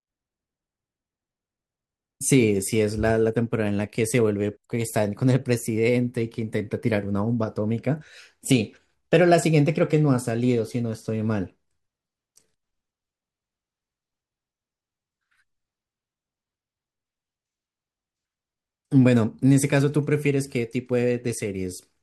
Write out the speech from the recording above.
Sí, sí, es la, la temporada en la que se vuelve, que está con el presidente y que intenta tirar una bomba atómica. Sí, pero la siguiente creo que no ha salido, si no estoy mal. Bueno, en ese caso, ¿tú prefieres qué tipo de, de series?